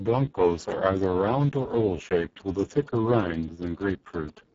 Oroblancos are either round- or oval-shaped with a thicker rind than grapefruit.